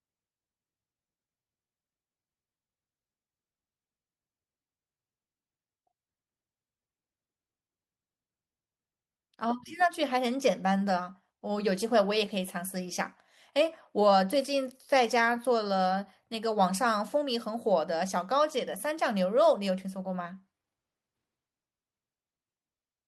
哦，听上去还很简单的。我有机会我也可以尝试一下。哎，我最近在家做了那个网上风靡很火的小高姐的三酱牛肉，你有听说过吗？